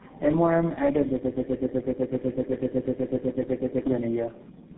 M O M added that than A year